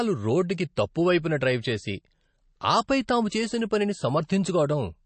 రోడ్డుకి తప్పు వైపున డ్రైవ్ చేసి, ఆపై తాము చేసిన పనిని సమర్థించుకోవడం